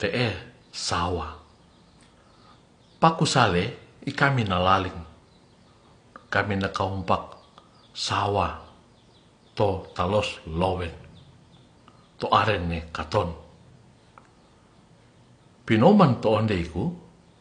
te'e sawah paku saleh ikan minelale kami ne kompak sawato talos lowen toren ne katon pinomang to'ondei ku